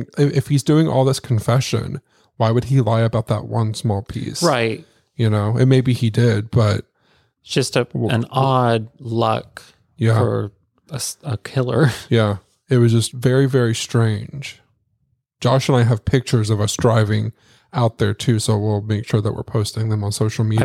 If he's doing all this confession, why would he lie about that one small piece? Right. You know, and maybe he did, but it's just a, an odd luck yeah. for a, a killer. Yeah. It was just very, very strange. Josh and I have pictures of us driving out there too, so we'll make sure that we're posting them on social media.